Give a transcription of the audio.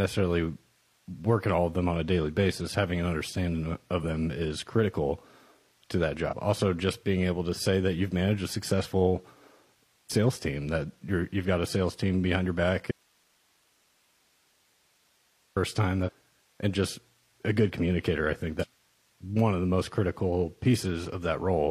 necessarily working all of them on a daily basis, having an understanding of them is critical to that job. Also, just being able to say that you've managed a successful sales team, that you have got a sales team behind your back, first time. And just a good communicator. I think one of the most critical pieces of that role